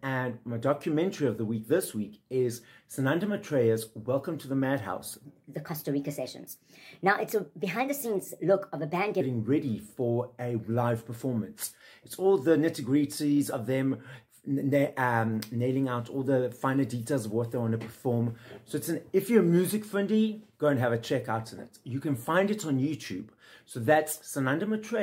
and my documentary of the week this week is Sananda Maitreya's Welcome to the Madhouse, the Costa Rica Sessions. Now, it's a behind the scenes look of a band getting ready for a live performance. It's all the nitty gritties of them um, nailing out all the finer details of what they want to perform. So it's an if you're a music fundy, go and have a check out on it. You can find it on YouTube. So that's Sananda